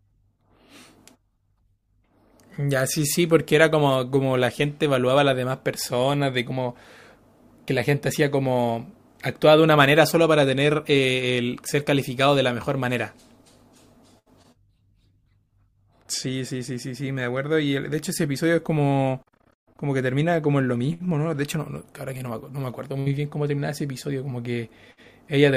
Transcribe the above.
Ya, sí, sí, porque era como, como la gente evaluaba a las demás personas, de cómo que la gente hacía como actuaba de una manera solo para tener eh, el ser calificado de la mejor manera. Sí, sí, sí, sí, sí, me acuerdo. Y el- de hecho ese episodio es como, como que termina como en lo mismo, ¿no? De hecho, no, no- ahora que no me, acu- no me acuerdo muy bien cómo terminaba ese episodio, como que ella